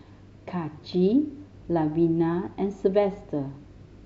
Kaci Lavina and Sylvester